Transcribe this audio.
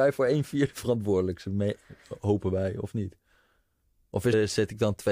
wij voor 1 vierde verantwoordelijk. Mee, hopen wij, of niet? Of is eh, zet ik dan twee